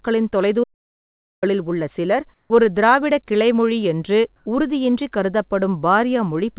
தொலைதூர உள்ள சிலர் ஒரு திராவிடக் கிளைமொழி என்று உறுதியின்றி கருதப்படும் பாரியா மொழி